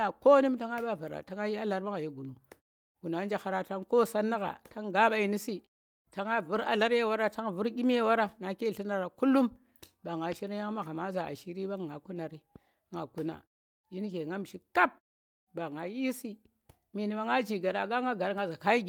koonu̱m ta nga ɓa vara, tang yi alar ye guno, guno aa nje khara tang koo san nu̱ gha, tang gaa ɓai nu̱ su̱, ta nga vu̱r alar ye war, tanga vu̱r ɗyim ye wara, na ke tlu̱nara kullum, mba nga shiran yang magham zaa ashiiri mɓa nga, nga kunari nga kuna ɗyi nu̱ke ngam shi kap bu nga yiisu̱, menu̱ ma nga nji nggar a ƙha nga nggar, ngazha kai